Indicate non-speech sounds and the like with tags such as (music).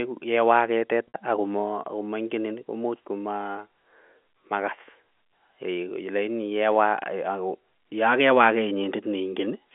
yewagee teta, akoma akomaingenin komuuch koma magas (hesitation) ko yelaini yewa ako yakewagee inyendet neingenii,